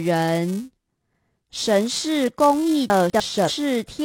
人。神是公义的审是天